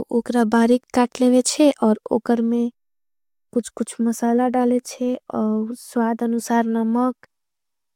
उकरा बारीक काट लेवे छे और उकर में कुछ। कुछ मसाला डाले छे और स्वाद अनुसार नमक